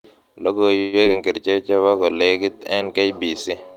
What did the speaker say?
Logoiwek ingircho chebo kolekit eng k.b.c